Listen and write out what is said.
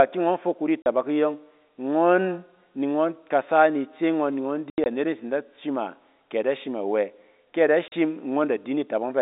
ki ngↄn fok kari itabak iyↄng ngↄn, ni ngↄn kasa ni ice ngↄn ni ngↄn di anet e tsin da shim a kɛ ada shim awɛ? Kɛ ada shim ngↄn da di ni tabak ↄng fɛ